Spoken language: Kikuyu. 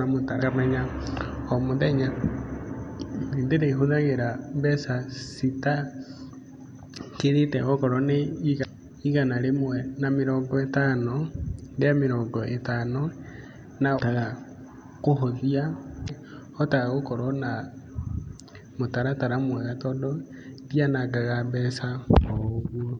na mũtaratara ngamenya, o mũthenya nĩ ndĩrĩhũthagĩra mbeca citakĩrĩte okorwo nĩ igana rĩmwe na mĩrongo ĩtano na ũhotaga kũhũthia nĩhotaga gũkorwo na mũtaratara mwega tondũ ndianangaga mbeca o ũguo.